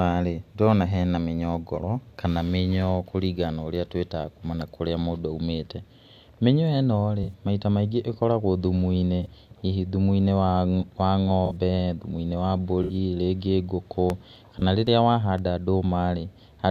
nĩndĩrona hena mĩnyongoro kana mĩnyoo kũringana na ũrĩa tũĩtaga kuma na kũrĩa mũndũ aumĩte. Mĩnyoo ĩno rĩ maita maingĩ ĩkoragwo thumu-inĩ, hihi thumu-inĩ wa ng'ombe, thumu-ini wa mbũri rĩngĩ ngũkũ kana rĩrĩa wahanda ndũma-rĩ handu